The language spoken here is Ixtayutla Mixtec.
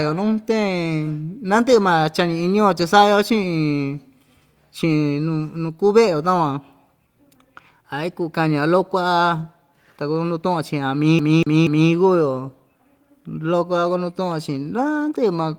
nuu teen nandɨ'ɨ maa chañi iñi‑yo cha‑sa'a‑yo chi'in chi'in nu nu kuu ve'e‑yo takuan a ikuu kaña‑yo lo'o ku'va ta kunutu'un‑yo chi'in amigu‑yo lo'o ku'a kunatu'un‑yo chi'in naa ndɨ'ɨ ma